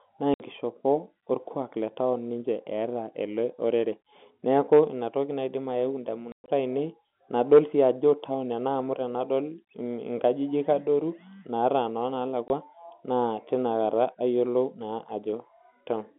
naa enkishopo orkuak leme oliang , town sii amuukelioo nkajijik aadoru sapukin naa kitodolu ina nkae